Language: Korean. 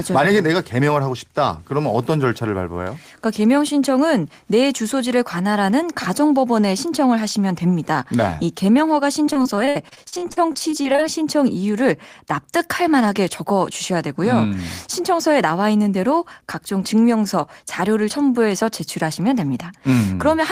맞아요. 만약에 내가 개명을 하고 싶다 그러면 어떤 절차를 밟아요? 그러니까 개명 신청은 내 주소지를 관할하는 가정법원에 신청을 하시면 됩니다. 네. 이 개명 허가 신청서에 신청 취지랑 신청 이유를 납득할 만하게 적어 주셔야 되고요. 음. 신청서에 나와 있는 대로 각종 증명서 자료를 첨부해서 제출하시면 됩니다. 음. 그러면